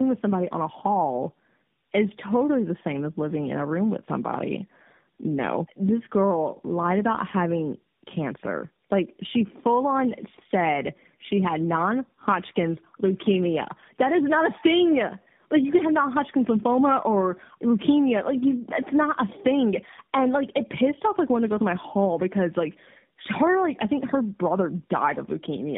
with somebody on a hall is totally the same as living in a room with somebody. No. This girl lied about having cancer. Like she full on said she had non Hodgkin's leukemia. That is not a thing. Like you could have non-Hodgkin's lymphoma or leukemia. Like you, that's not a thing. And like it pissed off like one of the girls in my hall because like her like I think her brother died of leukemia,